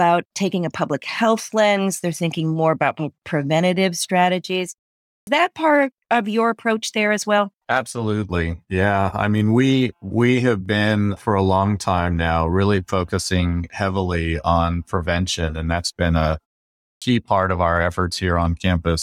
about taking a public health lens. They're thinking more about preventative strategies. that part of your approach there as well? Absolutely. Yeah. I mean, we, we have been for a long time now really focusing heavily on prevention. And that's been a, key part of our efforts here on campus.